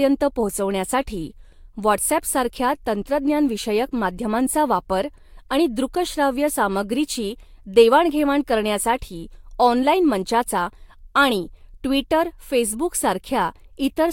पोहोचवण्यासाठी व्हाटसऍप सारख्या तंत्रज्ञानविषयक माध्यमांचा वापर आणि दृक श्राव्य सामग्रीची देवाणघेवाण करण्यासाठी ऑनलाईन मंचाचा आणि ट्वीटर फेसबुक सारख्या इतर